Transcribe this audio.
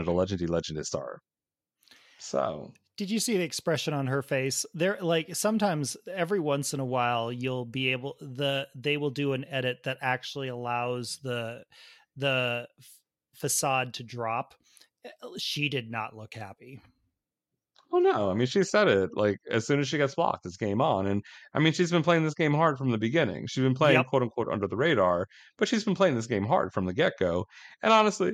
legendy, legendary star. So. Did you see the expression on her face? There, like sometimes every once in a while, you'll be able the they will do an edit that actually allows the the facade to drop. She did not look happy. Oh no, oh, I mean she said it like as soon as she gets blocked, it's game on. And I mean she's been playing this game hard from the beginning. She's been playing yep. quote unquote under the radar, but she's been playing this game hard from the get go. And honestly,